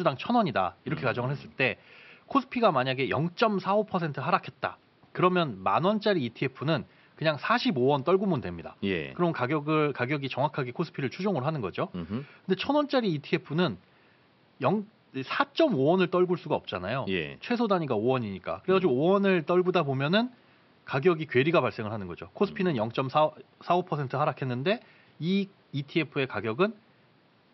주당 천 원이다 이렇게 음. 가정을 했을 때 코스피가 만약에 0.45% 하락했다. 그러면 만 원짜리 ETF는 그냥 45원 떨구면 됩니다. 예. 그럼 가격을 가격이 정확하게 코스피를 추정을 하는 거죠. 음흠. 근데 1000원짜리 ETF는 0 4.5원을 떨굴 수가 없잖아요. 예. 최소 단위가 5원이니까. 그래가지고 음. 5원을 떨구다 보면은 가격이 괴리가 발생을 하는 거죠. 코스피는 음. 0.45% 하락했는데 이 ETF의 가격은